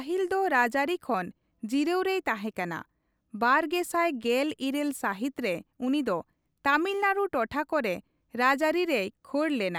ᱯᱟᱹᱦᱤᱞ ᱫᱚ ᱨᱟᱡᱽᱟᱹᱨᱤ ᱠᱷᱚᱱ ᱡᱤᱨᱟᱹᱣ ᱨᱮᱭ ᱛᱟᱸᱦᱮ ᱠᱟᱱᱟ, ᱵᱟᱨᱜᱮᱥᱟᱭ ᱜᱮᱞ ᱤᱨᱟᱹᱞ ᱥᱟᱹᱦᱤᱛ ᱨᱮ ᱩᱱᱤ ᱫᱚ ᱛᱟᱢᱤᱞᱱᱟᱲᱩ ᱴᱚᱴᱷᱟ ᱠᱚᱨᱮ ᱨᱟᱡᱽᱟᱹᱨᱤ ᱨᱮᱭ ᱠᱷᱳᱲ ᱞᱮᱱᱟ